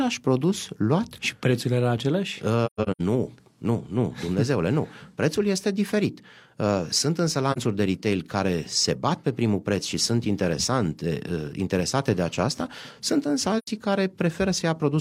produs luat. Și prețul era același? Uh, nu. Nu, nu, Dumnezeule, nu. Prețul este diferit. Uh, sunt însă lanțuri de retail care se bat pe primul preț și sunt interesante, uh, interesate de aceasta, sunt însă alții care preferă să ia produsul